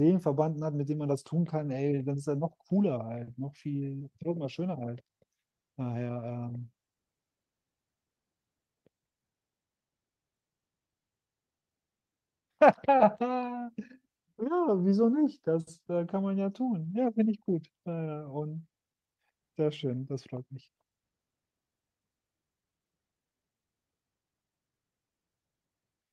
Seelenverwandten hat, mit dem man das tun kann, ey, dann ist das noch cooler halt, noch viel, noch mal schöner halt. Daher, ähm, ja, wieso nicht? Das äh, kann man ja tun. Ja, finde ich gut. Äh, und sehr schön, das freut mich.